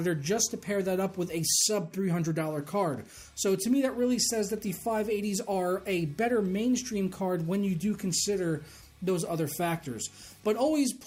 just to pair that up with a sub $300 card. So to me, that really says that the 580s are a better mainstream card when you do consider those other factors. But always,